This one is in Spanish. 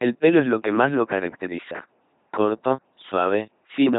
El pelo es lo que más lo caracteriza: corto, suave, fino